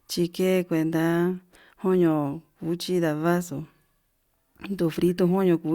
chike kuenta koño cuchi ndavaxu ndu frito kuño